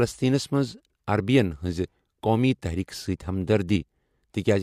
فَلسطیٖنس منٛز عربِین ہِنٛزِ قومی تحریٖکہِ سۭتۍ ہمدردی تِکیازِ